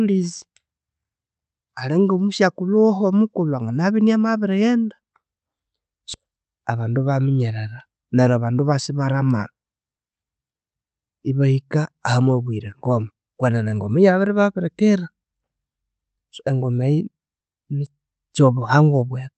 alinga omusyakulhu woho mukulhu anganabya inamabirighenda. So abandu ibaminyerera neryo abandu ibasa baramagha ibahika ahamabuwira engoma kwenene engoma iyabiribabirikira. So engoma eyo ni- kyo buhangwa bwethu